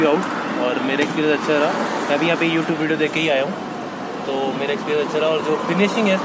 you out और मेरा experience अच्छा रहा मैं भी यहाँ पे यूट्यूब वीडियो देख के ही आया हूँ तो मेरा एक्सपीरियंस अच्छा रहा और जो फिनिशिंग है